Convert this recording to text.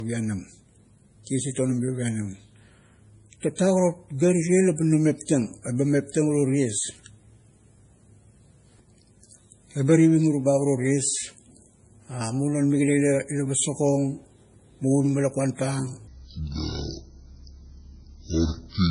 pianam, ties it onim bo pianam. Tatak arot gar irie leba no meptang, eba mptang uro ties. Ebar iving uroba ties. Muo non migana ila pasakong, muo unama lakuan pang, ga oritigiong